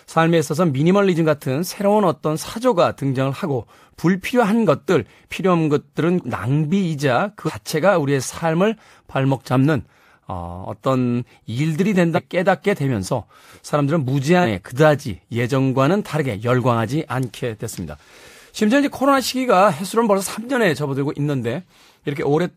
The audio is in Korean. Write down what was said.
삶에 있어서 미니멀리즘 같은 새로운 어떤 사조가 등장을 하고 불필요한 것들, 필요한 것들은 낭비이자 그것 자체가 우리의 삶을 발목 잡는 어, 어떤 일들이 된다는 깨닫게 되면서 사람들은 무제한이라는 단어에 그다지 예전과는 다르게 열광하지 않게 됐습니다. 심지어 이제 코로나 시기가 해수는 벌써 3년에 접어들고 있는데 이렇게